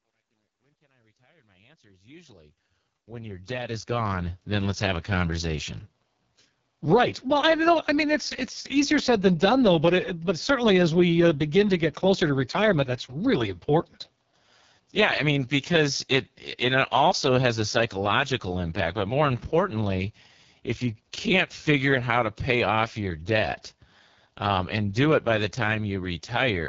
when I can re- when can I retire? And my answer is usually, when your debt is gone, then let's have a conversation. Right. Well, I know. I mean, it's it's easier said than done, though. But it, but certainly, as we uh, begin to get closer to retirement, that's really important. Yeah, I mean, because it it also has a psychological impact, but more importantly, if you can't figure out how to pay off your debt um, and do it by the time you retire,